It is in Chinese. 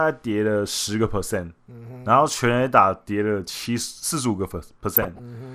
概跌了十个 percent，然后全垒打跌了七四十五个 percent，